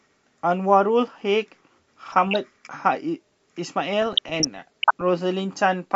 Anwarul Haque Hamed hi Ismail and Rosaline Chan